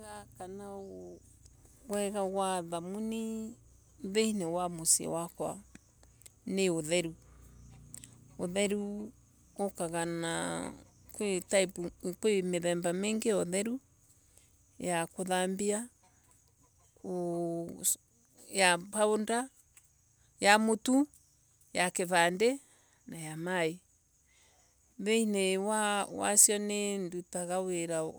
Wega wa thamuni thiini wa musii wakwa ni utheru Utheru ukaga na kwi type Kwi mithemba mingi ya utheru ya kuthambia Ku Ya powder Ya mutu Ya kivandi na ya mai Thiini wasio nindutaga